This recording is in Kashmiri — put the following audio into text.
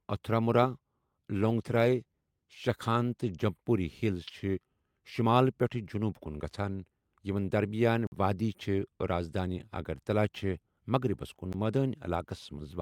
اَتھرامُرا، لونٛگتَھرای، شَخان تہٕ جمپوی ہِلز چھِ شُمال پیٚٹھٕ جٔنوٗب کُن گَژھان، یَمن درمِیان وادِی چھےٚ، رازدٲنہِ اَگرتلہ چھےٚ مغرِبس کُن مٲدٲنی علاقس منٛز